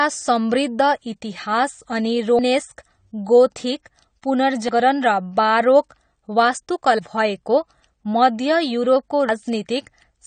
समृद्ध इतिहास अनि रोमनेस्क, गोथिक, पुनर्जागरण र बारोक वास्तुकला भएको मध्य युरोपको राजनीतिक,